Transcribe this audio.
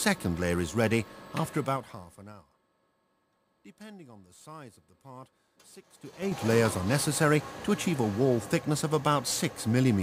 second layer is ready after about half an hour. Depending on the size of the part, six to eight layers are necessary to achieve a wall thickness of about six millimeters.